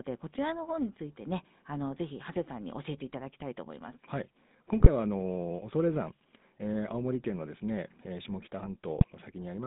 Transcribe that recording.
でこちらの方についてねあのぜひ長谷さんに教えていただきたいと思います。はい、今回はあの恐山えー、青森県のですね、えー、下北半島の先にありま